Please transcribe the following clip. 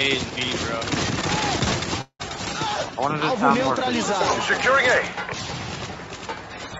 and B, bro. I want to just Alvo Securing A.